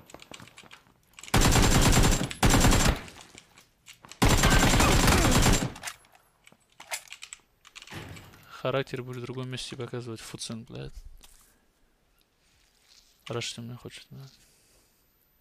характер будешь в другом месте показывать. Фуцин, блядь. Хорошо, что меня хочет. Да.